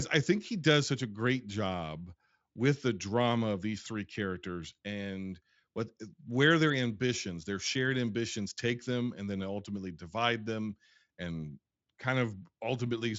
I think he does such a great job with the drama of these three characters and what where their ambitions, their shared ambitions, take them and then ultimately divide them and kind of ultimately